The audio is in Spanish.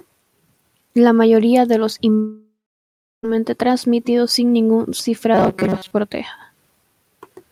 La mayoría de los actualmente transmitidos sin ningún cifrado que los proteja.